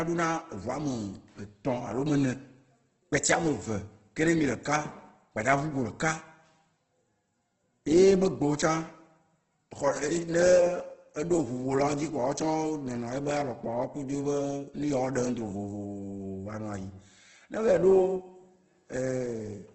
ɖo na eʋu ame etɔ alo ame ene, kpɛtsi ame ve, keremi ɖeka, agbadza ʋu go ɖeka. Ye yebe gbe wó tsã ne eɖo ʋu ƒola wodzi pkoa wóa tsã wó nɔna yebe alɔpkawo kudo yebe nuyawo ɖem do vovovovovo va nɔa yim. Ne evayi ɖo